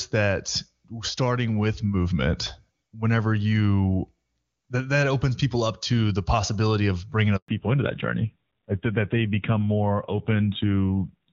that starting with movement, whenever you that, that opens people up to the possibility of bringing other people into that journey, like th- that they become more open to,